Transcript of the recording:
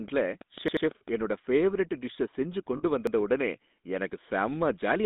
chef என்னோட favourite டிஷ்ஷ செஞ்சு கொண்டு வந்தவுடனே எனக்கு செம ஜாலி